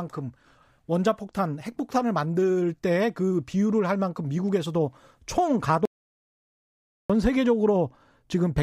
만큼 원자폭탄, 핵폭탄을 만들 때 그 비율을 할 만큼 미국에서도 총 가동을 전 세계적으로 지금